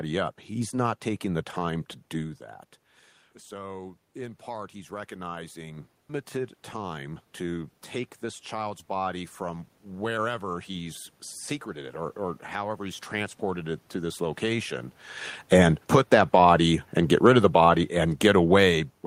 up. He's not taking the time to do that. So, in part, he's recognizing limited time to take this child's body from wherever he's secreted it or, or however he's transported it to this location and put that body and get rid of the body and get away